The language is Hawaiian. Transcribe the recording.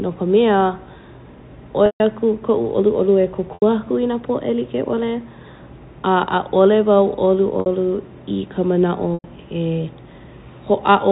no ka mea oi aku koʻu ʻoluʻolu e kōkua aku i nā poʻe e like ʻole, a ʻaʻole wau ʻoluʻolu i ka manaʻo e hoʻaʻo